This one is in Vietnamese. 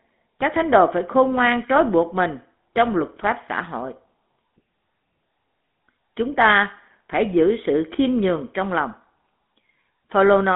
Các thánh đồ phải khôn ngoan trói buộc mình trong luật pháp xã hội. Chúng ta phải giữ sự khiêm nhường trong lòng. Phaolô